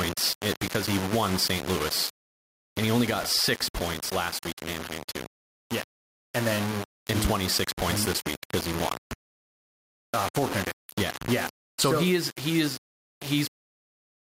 points eh, because he won St. Louis, and he only got six points last week in Anaheim two and then he, and 26 points and, this week because he won. Uh, Forkner did. Yeah, yeah. So, so he is he is he's